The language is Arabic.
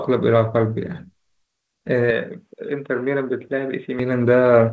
الأقرب إلى قلبي يعني آه إنتر ميلان بتلعب إي سي ميلان ده